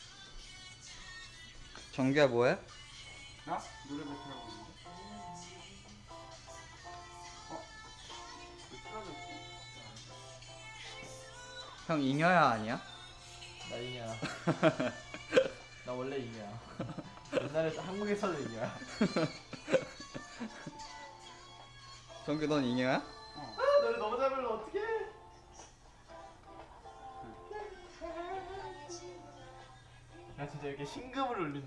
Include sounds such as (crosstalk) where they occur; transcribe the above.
정규야 뭐해? 나? 노래 발표하고 있는데 형 잉여야 아니야? 나 잉여야 (laughs) 나 원래 잉여야 옛날에 한국에서도 잉여야 정규 넌 잉여야? 어. 아, 노래 너무 잘 불러 어떡해 그냥 진짜 이렇게 신금을